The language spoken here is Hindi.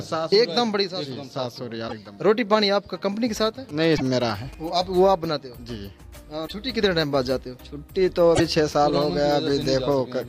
एकदम बड़ी सात सौ रियाल एकदम रोटी पानी आपका कंपनी के साथ है नहीं सब मेरा है वो आप वो आप बनाते हो जी और छुट्टी कितने टाइम बाद जाते हो छुट्टी तो अभी छः साल हो गया अभी देखो